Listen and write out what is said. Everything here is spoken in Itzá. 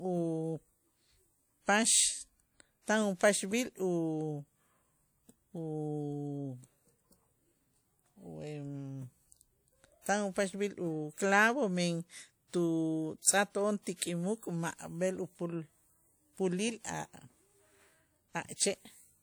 upax tan upaxb'il u- u- u tan upaxb'il uclavo men tutz'ajto'on ti kimuk' ma' b'el upul pulil a'-a' che'.